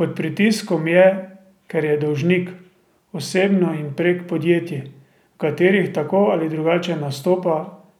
Pod pritiskom je, ker je dolžnik, osebno in prek podjetij, v katerih tako ali drugače nastopa, v